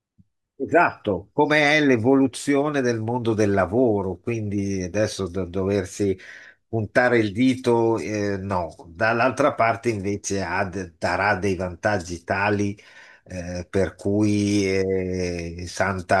Esatto, come è l'evoluzione del mondo del lavoro, quindi adesso da doversi puntare il dito, eh, no, dall'altra parte invece ha de- darà dei vantaggi tali, eh, per cui eh, santa